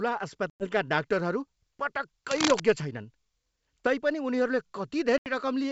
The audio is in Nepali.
ठुला अस्पतालका डाक्टरहरू पटक्कै योग्य छैनन्। तैपनि उनीहरूले कति धेरै रकम